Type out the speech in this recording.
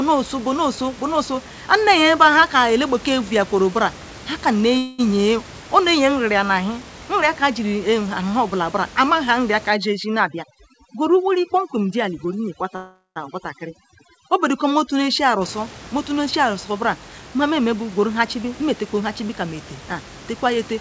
bonoso bonuso an ha ppo kela beke gujara όποιοται niri po akin nrimi ela badon nari amahan ozi bia gure dieli kipokwem yingal fumintakiri obedikar mene shi arosi mmo gune hom chibi ham chichi nme takwa ye tal